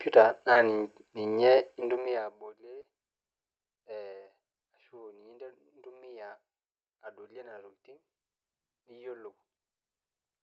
kompyuta na ninye intumiya adolie nena tokitin niyiolou.